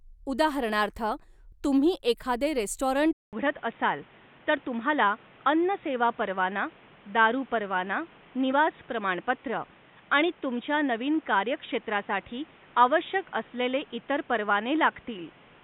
उदाहरणार्थ, तुम्ही एखादे रेस्टॉरंट उघडत असाल तर तुम्हाला अन्न सेवा परवाना, दारू परवाना, निवास प्रमाणपत्र आणि तुमच्या नवीन कार्यक्षेत्रासाठी आवश्यक असलेले इतर परवाने लागतील.